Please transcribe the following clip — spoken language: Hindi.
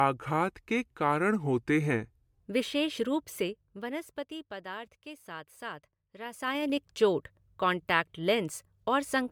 आघात के कारण होते हैं, विशेष रूप से वनस्पति पदार्थ के साथ साथ रासायनिक चोट, कॉन्टैक्ट लेंस और संक्रमण